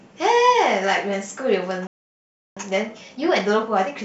have like when school reopen then you and don't know who ah I think